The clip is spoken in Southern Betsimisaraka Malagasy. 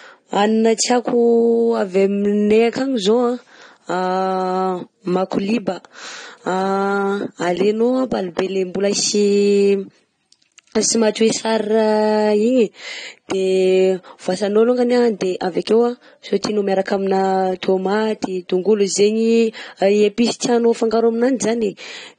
Hanina tiako avy amineh akagny zao a makoliba, alenao ampalibe le mbola tsy tsy matoy sara igny e de voasanao alongany de avekeo saotinao miaraka amina taomaty, tongolo zegny épices tianao afangaro aminanjy zany e,